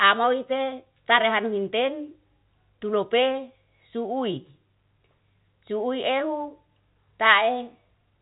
saamouite tarehanum minten tulo pe suui, suui ehu tae